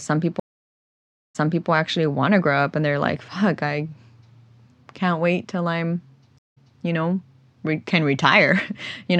some people actually want to grow up and they're like, fuck, I can't wait till I'm, you know, re- can retire. you